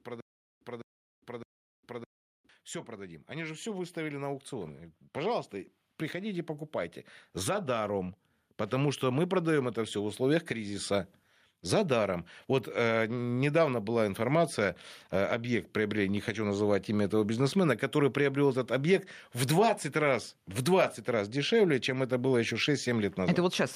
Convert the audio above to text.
все продадим. Они же все выставили на аукционы. Пожалуйста, приходите, покупайте. За даром потому что мы продаем это все в условиях кризиса за даром. Вот э, недавно была информация, э, объект приобрели, не хочу называть имя этого бизнесмена, который приобрел этот объект в 20 раз, в 20 раз дешевле, чем это было еще 6-7 лет назад. Это вот сейчас